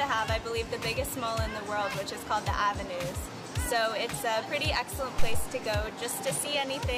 to have, I believe, the biggest mall in the world, which is called the Avenues. So it's a pretty excellent place to go just to see anything